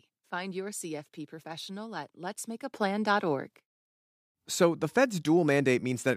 Find your CFP professional at letsmakeaplan.org. So, the Fed's dual mandate means that